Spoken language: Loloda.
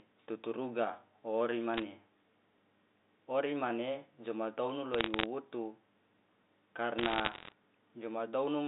tuturuga oori mane ori mane joma tounu lo iwuwutu karna joma tounu